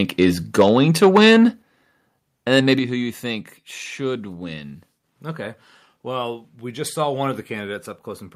is going to win, and then maybe who you think should win. Okay. Well, we just saw one of the candidates up close and